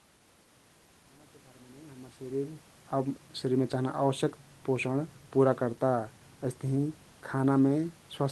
कहिकी खानाके भरमे नै हम्मर शरिर आउ शरिरमे चहना अवश्यक पोषण पुरा कर्ता । अइस्तहिं खानामे